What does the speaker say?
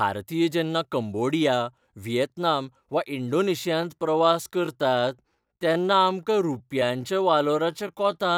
भारतीय जेन्ना Cambodia, Vietnam वा इंडोनेशियांत प्रवास करतात तेन्ना आमकां रूपयाच्या वालोराच्या कोंतान